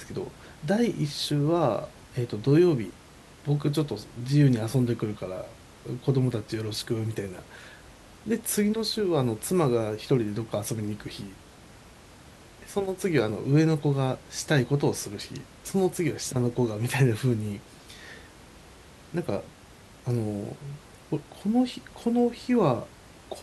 すけど、第1週は、えっと、土曜日、僕ちょっと自由に遊んでくるから、子供たちよろしく、みたいな。で、次の週は、あの、妻が一人でどっか遊びに行く日。その次は、あの、上の子がしたいことをする日。その次は下の子が、みたいな風に、なんか、あの、こ、この日、この日は、こ